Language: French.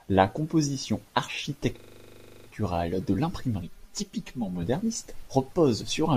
La composition architecturale de l'imprimerie, typiquement moderniste, repose sur un